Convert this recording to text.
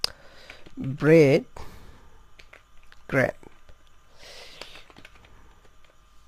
bread crap